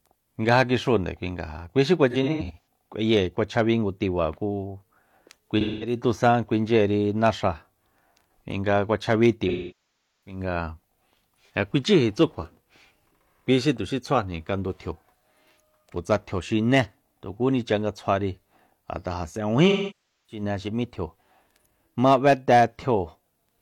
nga ja kixunde kuinga ja kui xi kjuachiníi k'ueyée kjua chjabi ngu tiba kú kuinchyeri tusan kuinchyeri naxa kuinga kjuachjabi kuinga ja kuichíji tsú kjua kui xi tuxí tsjuajni kandu tjio kutsa tjio xiné tukúnicha nga tsjuari ngt'a s'ejúnjímari chine xi m'í tjio ma b'éte tjio